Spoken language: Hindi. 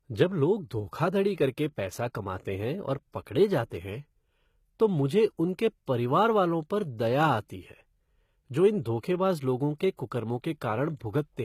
जब लोग धोखाधड़ी करके पैसा कमाते हैं और पकड़े जाते हैं, तो मुझे उनके परिवार वालों पर दया आती है जो इन धोखेबाज़ लोगों के कुकर्मों के कारण भुगतते